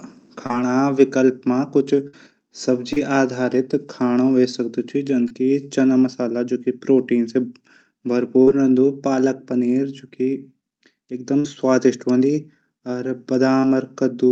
खाणा विकल्प मा सबजी आधारित खाणू ह्वे सकदू च जनकी चना मसाला प्रोटीन से भरपूर रैंदू पालक पनीर एकदम स्वादिष्ट हूंदी अर बदाम कदू